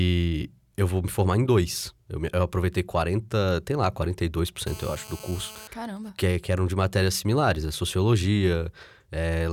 eu vou me formar em dois. Eu, eu aproveitei 40, tem lá, 42%, eu acho, do curso. Caramba. Que, é, que eram de matérias similares, é sociologia, é,